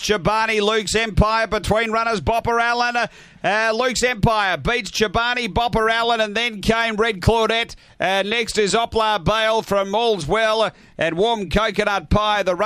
Jabani, Luke's Empire between runners, Bopper Allen. Uh, Luke's Empire beats Chobani, Bopper Allen, and then came Red Claudette. Uh, next is Oplar Bale from All's Well and Warm Coconut Pie. The